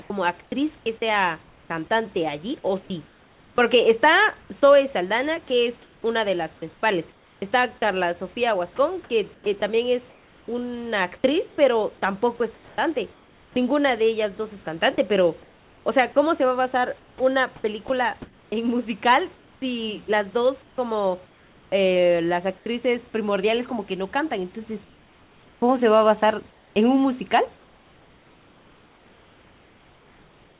como actriz que sea cantante allí, o sí. Porque está Zoe Saldana, que es una de las principales. Está Carla Sofía Guascón, que eh, también es una actriz, pero tampoco es cantante. Ninguna de ellas dos es cantante, pero, o sea, ¿cómo se va a basar una película en musical si las dos como eh, las actrices primordiales como que no cantan? Entonces, ¿cómo se va a basar en un musical?